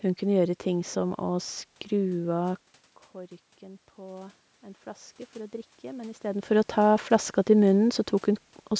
Hun kunne gjøre ting som å skru av korken på en flaske for å drikke, men istedenfor å ta flaska til munnen, så tok hun og